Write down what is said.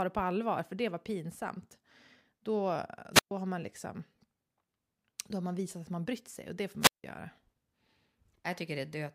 det på allvar för det var pinsamt. Då, har man liksom, då har man visat att man brytt sig och det får göra. Jag tycker det är